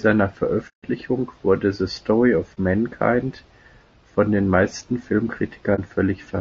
seiner Veröffentlichung wurde "The Story of Mankind" von den meisten Filmkritikern völlig